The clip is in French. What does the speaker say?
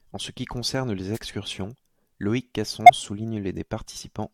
En ce qui concerne les excursions, Loïc Casson souligne les des participants